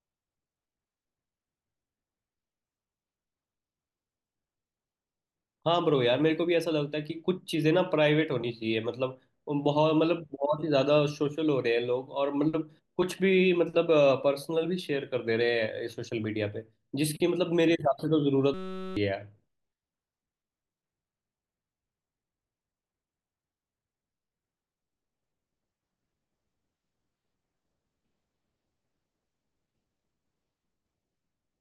हाँ ब्रो यार मेरे को भी ऐसा लगता है कि कुछ चीज़ें ना प्राइवेट होनी चाहिए मतलब बहुत मतलब बहुत ही ज़्यादा सोशल हो रहे हैं लोग और मतलब कुछ भी मतलब पर्सनल भी शेयर कर दे रहे हैं सोशल मीडिया पे जिसकी मतलब मेरे हिसाब से तो ज़रूरत है यार